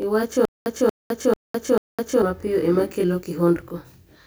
Iwacho mapiyo ema kelo kihondko